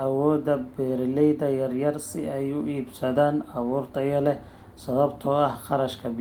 awoodda beeralayda yaryar si ay u iibsadaan abuur tayo leh sababtoo ah kharashka